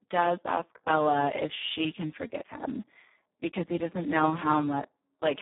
does ask Bella if she can forgive him because he doesn't know how much like